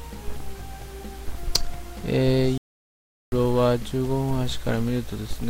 えー、ロは15分足から見るとです